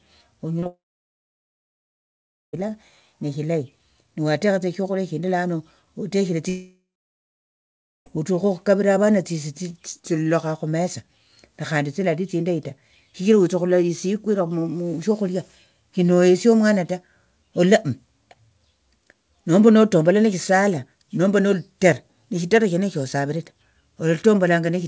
onyala neshilayi nowatekhatsa shokhulia shindi lano oteshere otukha okhukavira avana tsisi tsi tsilolokha khumesa nekhandi tsilali tsindayi ta shichira witsa okhulola isi ikwire mushokhulia shino hesie omwana ta olola uuh nomba notombola neshisala nomba nolutere neshitere sheneshi shosavire ta olatombola